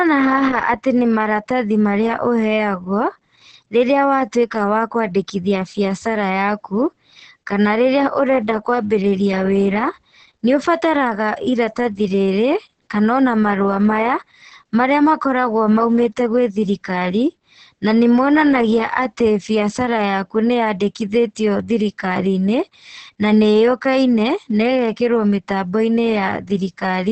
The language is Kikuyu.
haha atĩ nĩmaratathi marĩa ũheagwo, rĩrĩa watuĩka wa kwandĩkithia biacara yaku, kana rĩrĩa ũrenda kwambĩrĩria wĩra, nĩũbataraga iratathi rĩrĩ, kana ona marũa maya, marĩa makoragwo maumĩte gwĩ thirikari, na nimonanagia atĩ biacara yaku nĩyandĩkĩthĩtio thirikarinĩ, na nĩ yũĩkaine, na ĩgekĩrwo mĩtamboinĩ ya thirikari,